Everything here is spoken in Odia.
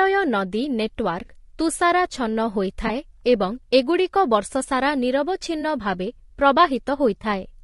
ନଦୀ ନେଟୱାର୍କ ତୁଷାରାଚ୍ଛନ୍ନ ହୋଇଥାଏ ଏବଂ ଏଗୁଡ଼ିକ ବର୍ଷସାରା ନିରବଚ୍ଛିନ୍ନ ଭାବେ ପ୍ରବାହିତ ହୋଇଥାଏ ।